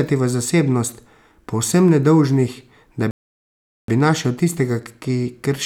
v zasebnost povsem nedolžnih, da bi našel tistega, ki krši